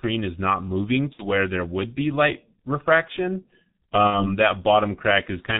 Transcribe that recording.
screen is not moving to where there would be light refraction, um, that bottom crack is kind